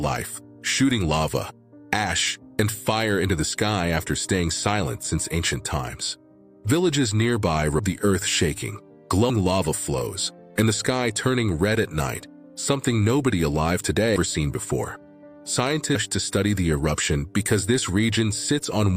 life, shooting lava, ash, and fire into the sky after staying silent since ancient times. Villages nearby reported the earth shaking, glowing lava flows, and the sky turning red at night something nobody alive today ever seen before. Scientists rushed to study the eruption because this region sits on